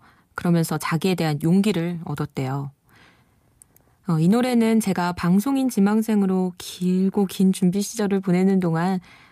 그러면서 자기에 대한 용기를 얻었대요. 어, 이 노래는 제가 방송인 지망생으로 길고 긴 준비 시절을 보내는 동안